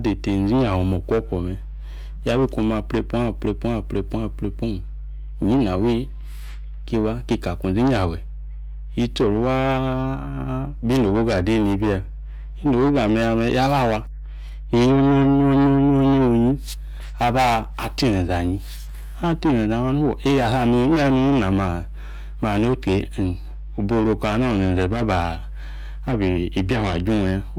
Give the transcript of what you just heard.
Adeta inzi ingbafe̱ okwo̱kwo̱, me̱e̱ yabi kume̱ aprepwa ong, aprepwa ong aprepwa ong, aprepwa ong. Inyi na wii ki wa kika kwi inzi inyafe, yitsi oru waa bina ogogo adii mibi ya. Inagogo ame̱ yame̱, yaba wa eya onyi onyi onyi onyi onyi onyi aba, inze̱nze̱ anyi. Ati mze̱nze̱ a namaha ni fuo, eya nani me̱e̱ nung ina maa? maani okey Boru o̱ko̱ hano inzenze̱ babaa babi buyafa ajunya,